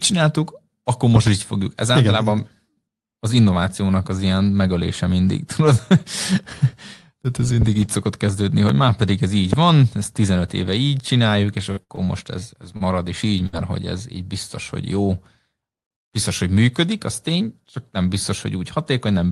csináltuk, akkor most így fogjuk. Ez igen. általában az innovációnak az ilyen megölése mindig, tudod? Tehát ez mindig így szokott kezdődni, hogy már pedig ez így van, ezt 15 éve így csináljuk, és akkor most ez, ez marad is így, mert hogy ez így biztos, hogy jó, biztos, hogy működik, az tény, csak nem biztos, hogy úgy hatékony, nem